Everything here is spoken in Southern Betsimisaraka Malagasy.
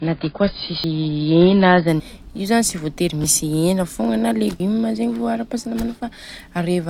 na dia kôa tsisy hena aza, io zany tsy vôtery misy hena fogna na légume zegny vô ara-pahasalamana fa reva